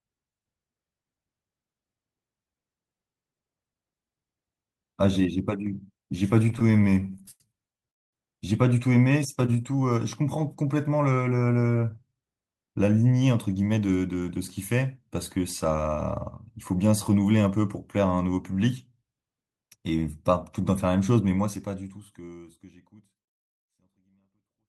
Ah, j'ai j'ai pas du j'ai pas du tout aimé. J'ai pas du tout aimé. C'est pas du tout. euh, je comprends complètement le, le, le- la lignée entre guillemets de, de de ce qu'il fait parce que ça, il faut bien se renouveler un peu pour plaire à un nouveau public. et pas tout le temps faire la même chose, mais moi, c'est pas du tout ce que, ce que j'écoute. C'est entre guillemets un peu trop